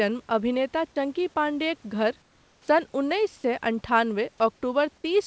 जन्म अभिनेता चङ्की पाण्डेक घर सन् उन्नैस सए अंठानबे अक्टोबर तीसमे